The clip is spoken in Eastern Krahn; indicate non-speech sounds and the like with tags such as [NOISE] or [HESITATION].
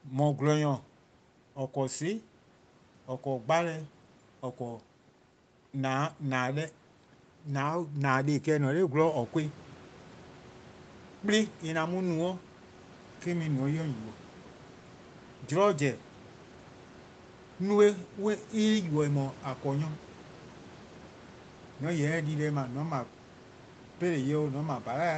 :Mor :gwlor-nyor: :or 'ble-a :soon'+, :or 'ble-a gbalor:+, :or 'ble-a [HESITATION] :nena: deh, [HESITATION] :nena: :deh+ klehkpeh :en :ne-a 'nor :gwlor or 'ble-ih-a, kplen :an mu-a no-' eh-: mu-eh no-' 'de en 'ye :on yubo:. :mor zorn zen no-eh [HESITATION] en 'ye-eh yubo: en :mor :a 'ble nyor. :an :yeh se dii-deh 'ble :mor :on 'ble 'peleh buo-:, :on 'ble :bhala-eh